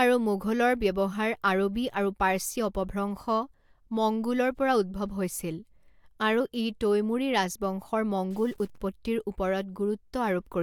আৰু মোঘুলৰ ব্যৱহাৰ আৰবী আৰু পাৰ্চী অপভ্ৰংশ মঙ্গোলৰ পৰা উদ্ভৱ হৈছিল, আৰু ই তৈমুৰী ৰাজবংশৰ মঙ্গোল উৎপত্তিৰ ওপৰত গুৰুত্ব আৰোপ